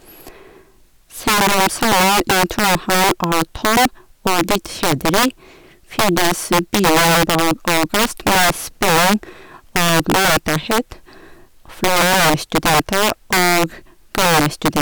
Selv om sommer i Trondheim er tom og litt kjedelig, fylles m byen bare august med spenning og munterhet fra nye studenter og gamle